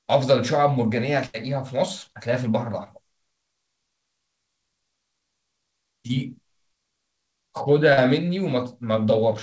افضل شعاب مرجانيه هتلاقيها في مصر هتلاقيها في البحر الاحمر دي خدها مني وما ت- ما تدورش